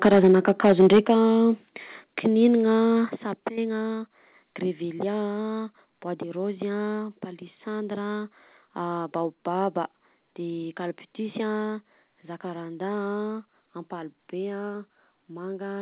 Karazana kakazo ndreka a, kininona a, sapin-gna a, grevilia a, bois de rose a, palissandre a, a baobab, de calbutus a, zakaradaha, ampalibe a, manga